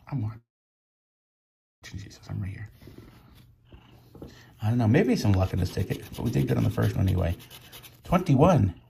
I'm watching, Jesus. I'm right here. I don't know. Maybe some luck in this ticket, but we did good on the first one anyway. 21.